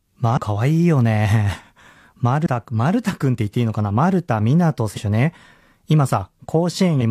マかわいいよね。マタ、マルタくんって言っていいのかなマルタ湊手ね。今さ、甲子園り